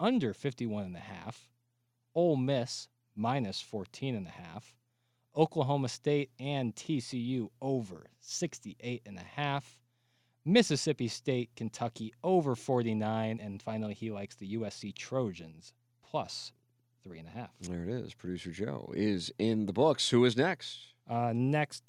under 51 and a half. Ole Miss minus 14 and a half. Oklahoma State and TCU over 68 and a half. Mississippi State, Kentucky over 49, and finally he likes the USC Trojans plus three and a half. There it is. Producer Joe is in the books. Who is next? Uh, next